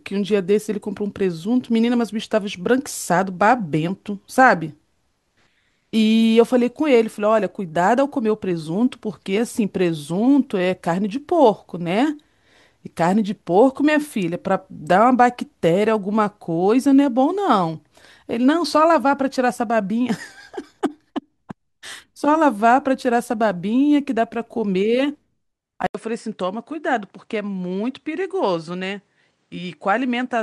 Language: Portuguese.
que um dia desse ele comprou um presunto. Menina, mas o bicho tava esbranquiçado, babento, sabe? E eu falei com ele, falei, olha, cuidado ao comer o presunto, porque assim, presunto é carne de porco, né? E carne de porco, minha filha, para dar uma bactéria, alguma coisa, não é bom não. Ele, não, só lavar para tirar essa babinha, só lavar para tirar essa babinha que dá para comer. Aí eu falei assim, toma cuidado, porque é muito perigoso, né? E com a